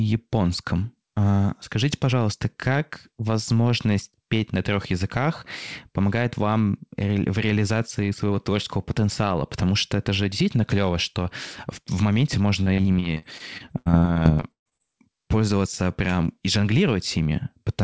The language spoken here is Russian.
японском. А, скажите, пожалуйста, как возможность петь на трех языках помогает вам в реализации своего творческого потенциала? Потому что это же действительно клево, что в моменте можно ими а, пользоваться прям и жонглировать ими, потому